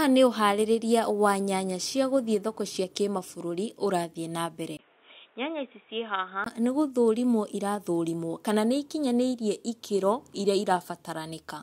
nĩ ũharĩrĩria wa nyanya cia gũthiĩ thoko cia kĩmabũrũri ũrathiĩ nambere. Nyanya ici ciĩhaha nĩ gũthũrimwo irathũrimwo kana nĩ ikinyanĩirie ikĩro iria irabataranĩka,